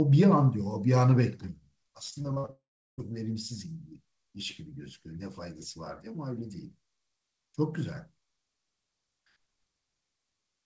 o bir an diyor, o bir anı bekliyor. Aslında baktığın çok verimsiz gibi, iş gibi gözüküyor. Ne faydası var diye ama öyle değil. Çok güzel.